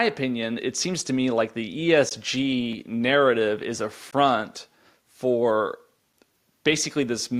opinion, it seems to me like the ESG narrative is a front for basically this